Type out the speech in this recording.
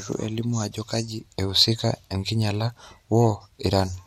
Etu elimu ajo kaji eusika enkinyala woo Iran